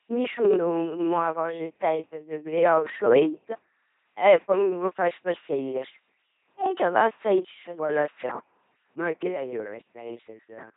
Mi sciundu ua cosittedda de brioches o itta, e po mi buffai is pastigliasa. E da fazzu aicci sa collazzioni, no è chi tengiu pretesasa.